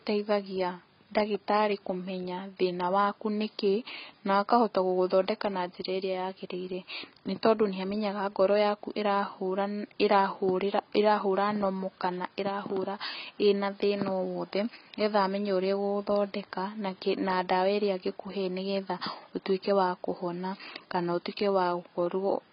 ũteithagia ndagĩtarĩ kũmenya thĩna waku nĩkĩ, na akahota gũgũthondeka na njĩra ĩrĩa yagĩrĩire, nĩ tondũ nĩ amenyaga ngoro yaku ĩrahũra, ĩrahũra normal kana ĩrahũra ĩna thĩna o wothe, nĩgetha amenye ũrĩa agũgũthondeka, na dawa ĩrĩa angĩkũhe nĩgetha ũtuĩke wa kũhona, kana ũtuĩke wa gũkorwo